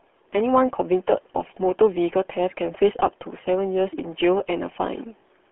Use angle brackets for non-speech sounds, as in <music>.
anyone convicted of motor vehicle theft can face up to seven years in jail and a fine <noise>